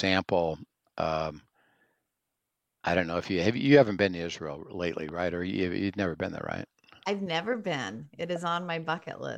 example, um, I don't know if you have you haven't been to Israel lately, right? Or you, you've never been there, right? I've never been. It is on my bucket list.